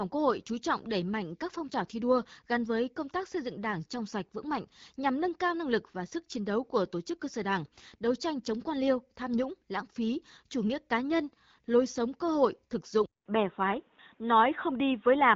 Quốc hội chú trọng đẩy mạnh các phong trào thi đua gắn với công tác xây dựng Đảng trong sạch vững mạnh nhằm nâng cao năng lực và sức chiến đấu của tổ chức cơ sở Đảng, đấu tranh chống quan liêu, tham nhũng, lãng phí, chủ nghĩa cá nhân, lối sống cơ hội, thực dụng, bè phái, nói không đi với làm,